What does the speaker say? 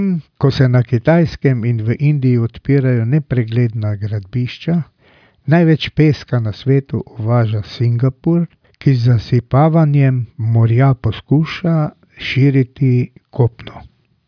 ko se na Kitajskem in v Indiji odpirajo nepregledna gradbišča, največ peska na svetu uvaža Singapur, ki z zasipavanjem morja poskuša širiti kopno.